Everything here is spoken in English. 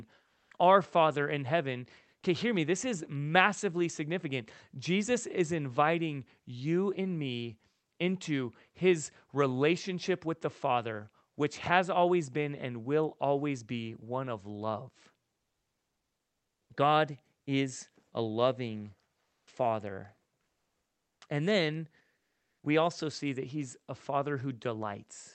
Our Father in heaven, hear me, this is massively significant. Jesus is inviting you and me into his relationship with the Father, which has always been and will always be one of love. God is a loving Father. And then we also see that he's a Father who delights